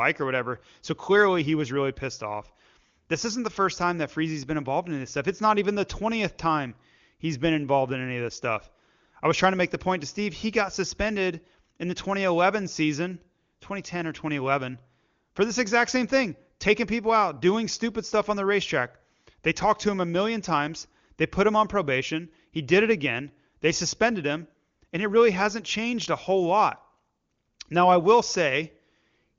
bike or whatever. So clearly he was really pissed off. This isn't the first time that Friese's been involved in this stuff. It's not even the 20th time he's been involved in any of this stuff. I was trying to make the point to Steve. He got suspended in the 2011 season, 2010 or 2011, for this exact same thing taking people out, doing stupid stuff on the racetrack. They talked to him a million times. They put him on probation. He did it again. They suspended him. And it really hasn't changed a whole lot. Now, I will say